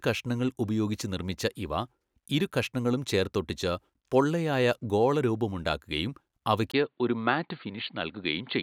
കഷ്ണങ്ങൾ ഉപയോഗിച്ച് നിർമ്മിച്ച ഇവ ഇരുകഷ്ണങ്ങളും ചേർത്തൊട്ടിച്ച് പൊള്ളയായ ഗോളരൂപമുണ്ടാക്കുകയും അവയ്ക്ക് ഒരു മാറ്റ് ഫിനിഷ് നൽകുകയും